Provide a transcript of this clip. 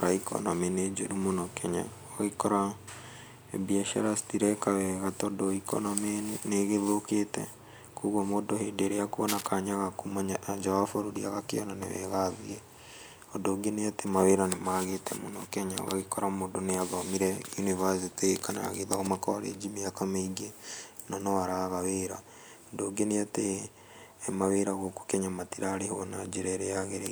ikonomĩ nĩ njũru mũno Kenya. Ũgagĩkora mbiacara citireka weega tondũ ikonomĩ nĩ ĩgĩthũkĩte. Kogwo mũndũ hĩndĩ ĩrĩa akwona kanya ga kuuma nja wa bũrũri agakĩona nĩ wega athiĩ. Ũndũ ũngĩ nĩ atĩ mawĩra nĩ magĩĩte mũno Kenya. Ũgagĩkora mũndũ nĩathomire yunivasĩtĩ, kana mũndũ nĩ athomete korĩnji mĩaka mĩingĩ, na no araga wĩra. Ũndũ ũngĩ nĩ atĩ mawĩra gũkũ Kenya matirarĩhwo na njĩra ĩrĩa yagĩrĩire.